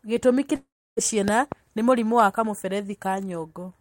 Gĩtũmi ciana nĩ mũrimũ wa kamũberethi ka nyongo.